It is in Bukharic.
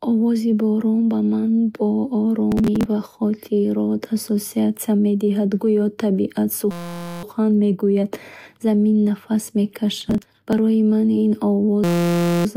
Овози борон ба ман бо оромӣ ва хотирот ассоатсия мешавад. Гӯё табиат сухан мегӯяд, замин нафас мекашад. Барои ман ин овоз